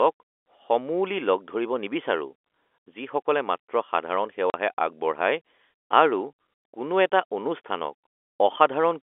সমূলি লগ ধৰিব নিবিচাৰোঁ যিসকলে মাত্ৰ সাধাৰণ সেৱাহে আগবঢ়ায় আৰু কোনো এটা অনুষ্ঠানক অসাধাৰণ